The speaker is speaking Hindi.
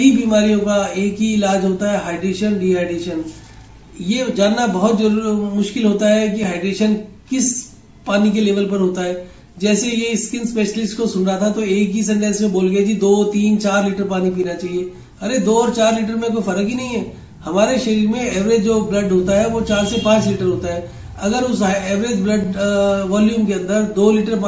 बीमारियों का एक ही इलाज होता है हाइड्रेशन डिहाइड्रेशन ये जानना बहुत जरूर मुश्किल होता है कि हाइड्रेशन किस पानी के लेवल पर होता है जैसे ये स्किन स्पेशलिस्ट को सुन रहा था तो एक ही सेंटेंस में बोल गया जी दो तीन चार लीटर पानी पीना चाहिए अरे दो और चार लीटर में कोई फर्क ही नहीं है हमारे शरीर में एवरेज जो ब्लड होता है वो चार से पांच लीटर होता है अगर उस एवरेज ब्लड वॉल्यूम के अंदर दो लीटर